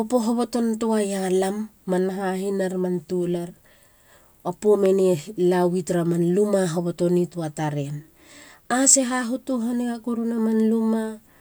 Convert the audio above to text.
popo hoboton tua ia lam. man hahinar. man toular. a poum eni e lani tara man luma hoboton tua taren. Ase hahotu hanigan tuana man luma